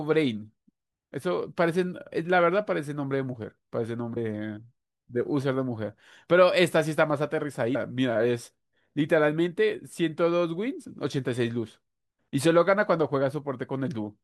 Eso parece, eh, la verdad parece nombre de mujer, parece nombre de, de user de mujer. Pero esta sí está más aterrizadita. Mira, es literalmente 102 wins, 86 luz. Y solo gana cuando juega soporte con el dúo.